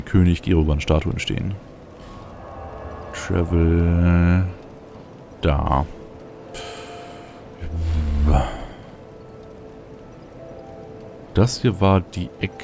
König Geroban-Statuen stehen. Travel... Da. Das hier war die Ecke,